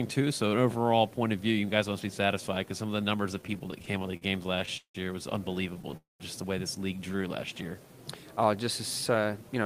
too, so an overall point of view, you guys must be satisfied because some of the numbers of people that came on the games last year was unbelievable. Just the way this league drew last year. Oh, just as uh, you know,